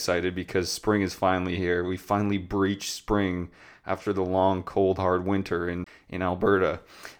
excited because spring is finally here. We finally breached spring after the long, cold, hard winter in in Alberta.